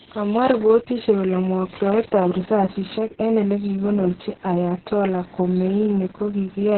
Kamwa ripotishek kole mwoktoet ab risasishek eng elekikikonorchi Ayatollah Khomeini kokikiyai